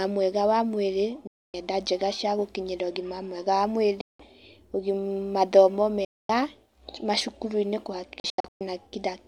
mwega wa mwĩrĩ ng'enda njega cia gũkinyĩrĩra ũgima mwega wa mwĩrĩ, mathomo mega macukuru-inĩ kũ hakikisha kwĩna kila